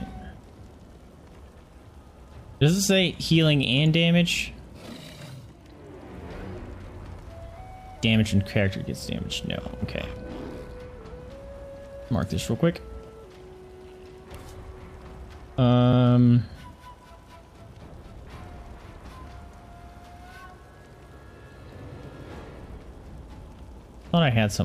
Does this say healing and damage? Damage and character gets damaged. No. Okay. Mark this real quick. Um. Thought I had something